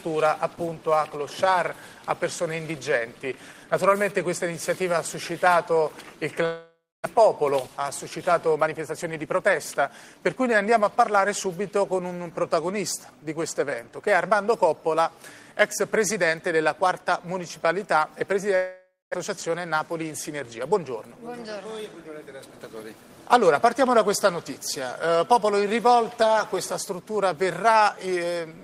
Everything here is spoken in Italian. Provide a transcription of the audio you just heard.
struttura appunto a clochard, a persone indigenti. Naturalmente questa iniziativa ha suscitato il clamore popolo, ha suscitato manifestazioni di protesta, per cui ne andiamo a parlare subito con un protagonista di questo evento, che è Armando Coppola, ex presidente della quarta municipalità e presidente dell'associazione Napoli in Sinergia. Buongiorno. Buongiorno. ai telespettatori. Allora, partiamo da questa notizia. Eh, Popolo in rivolta, questa struttura verrà eh,